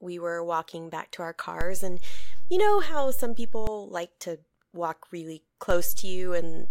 we were walking back to our cars and you know how some people like to walk really close to you and